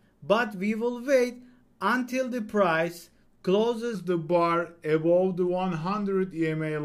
but we will wait until the price closes the bar above the 100 EMA